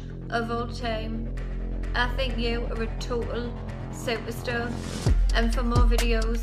of all time. I think you are a total superstar. And for more videos,